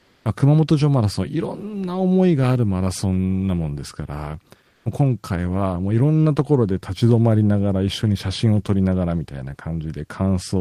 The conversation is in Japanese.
まあ、熊本城マラソンいろんな思いがあるマラソンなもんですからもう今回はもういろんなところで立ち止まりながら一緒に写真を撮りながらみたいな感じで感想